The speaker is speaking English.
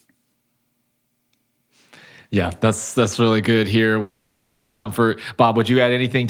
Yeah, that's that's really good. Here comfort. Bob, would you add anything